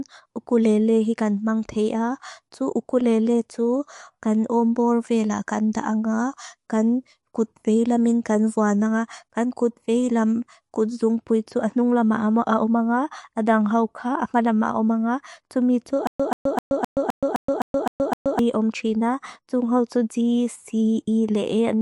ukulele hi kan mang tea. Tu ukulele tu kan ombor vela kan da'a nga. Kan kutvei lamin kan vana nga. Kan kutvei lam kudzung puitu anung lama ama a oma nga. Adang hawka aka lama a oma nga. Tumitu om trina. Tunghaw tu ji si i le e